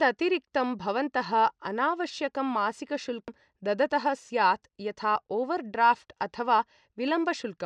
तदतिरिक्तं भवन्तः अनावश्यकं मासिकशुल्कं ददतः स्यात्, यथा ओवर्ड्राफ्ट् अथवा विलम्बशुल्कम्।